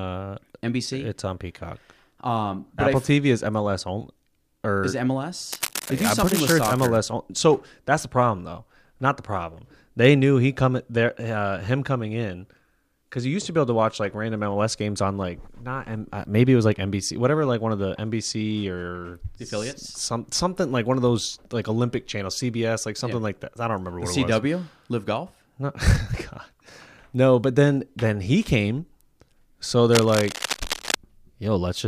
uh, NBC. It's on Peacock. Um, Apple f- TV is MLS only, or is MLS? They do I'm something pretty sure it's MLS. Only. So that's the problem, though. Not the problem. They knew he coming there, uh, him coming in, because you used to be able to watch like random MLS games on like not M- uh, maybe it was like NBC, whatever, like one of the NBC or the affiliates, some something like one of those like Olympic channels, CBS, like something yeah. like that. I don't remember what the CW, LIV Golf. No, God. No, but then then he came, so they're like, "Yo, let's